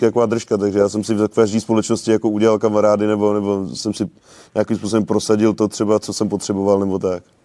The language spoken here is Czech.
jako držka, takže já jsem si v každé společnosti jako udělal kamarády nebo, nebo jsem si nějakým způsobem prosadil to třeba, co jsem potřeboval nebo tak.